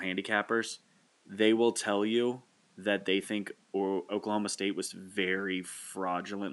handicappers, they will tell you that they think Oklahoma State was very fraudulently